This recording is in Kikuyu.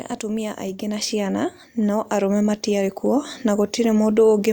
atumia aingĩ na ciana, no arũme matiarĩ kuo, na gũtirĩ mũndũ